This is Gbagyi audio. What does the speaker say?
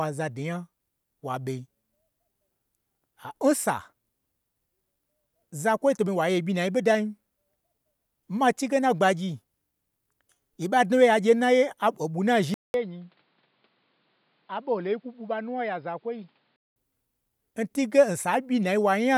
zado nya wa ɓe, hansa zakwoi to ɓon wa ye n ɓyi nai ɓodain, n ma chugen na gbagyi, yi ɓa dnawye ya gye aɓwu-oɓwun na zhu n naye nyi, aɓolo nyi kwu ɓwu ɓa nuwna nya zakwoi, ntwuge n san ɓyi nayi wanya